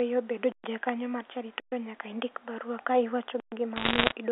weyo bedo jakanyo mar chadi to nyaka indik barua ka iwacho gima omoyo